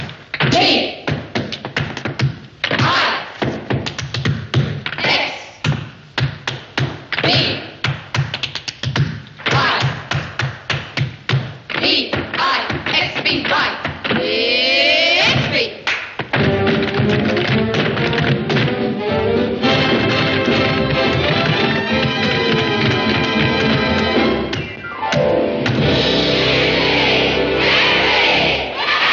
B.